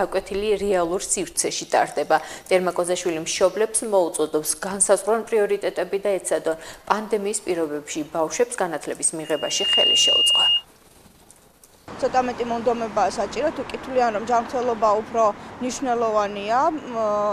გაკვეთილი ნაწილი რეალურ სივრცეში ტარდება. დერმაკოზაშვილი მშობლებს მოუწოდებს განსაზღვრონ პრიორიტეტები და ეცადონ პანდემიის პირობებში ბავშვებს განათლების მიღებაში ხელი შეუწყონ. ცოტა მეტი მონდომება საჭირო თუ კითვლიან რომ ჯანმრთელობა უფრო მნიშვნელოვანია